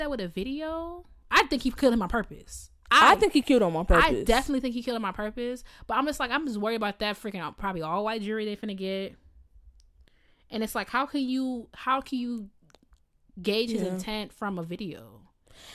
that with a video. I think he killed him on purpose. I, I, think he killed him on purpose. I definitely think he killed him on purpose. But I'm just like, I'm just worried about that freaking probably all white jury they finna get. And it's like, how can you, how can you gauge yeah. his intent from a video?